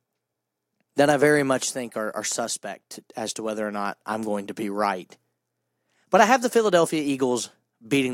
that I very much think are, are suspect as to whether or not I'm going to be right. But I have the Philadelphia Eagles beating